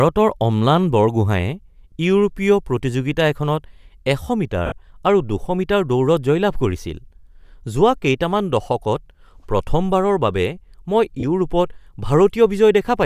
ভাৰতৰ অম্লান বৰগোহাঁইয়ে ইউৰোপীয় প্ৰতিযোগিতা এখনত ১০০ মিটাৰ আৰু ২০০ মিটাৰ দৌৰত জয়লাভ কৰিছিল। যোৱা কেইটামান দশকত প্ৰথমবাৰৰ বাবে মই ইউৰোপত ভাৰতীয় বিজয় দেখা